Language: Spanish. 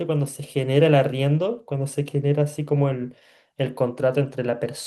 cuando se genera el arriendo, cuando se genera así como el, el contrato entre la persona